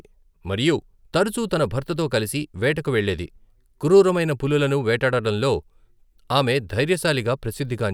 మరియు తరచూ తన భర్తతో కలిసి వేటకు వెళ్ళేది, క్రూరమైన పులులను వేటాడటంలో ఆమె ధైర్యశాలిగా ప్రసిద్ధి